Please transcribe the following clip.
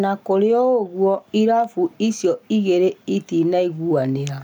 Onakũrĩoũguo irabu icio igĩrĩ itinaiguanĩra.